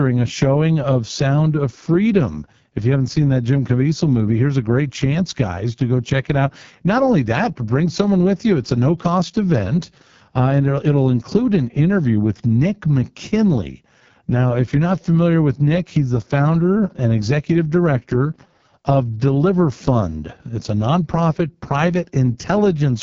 a showing of Sound of Freedom. If you haven't seen that Jim Caviezel movie, here's a great chance, guys, to go check it out. Not only that, but bring someone with you. It's a no cost event, uh, and it'll, it'll include an interview with Nick McKinley. Now, if you're not familiar with Nick, he's the founder and executive director of Deliver Fund. It's a nonprofit private intelligence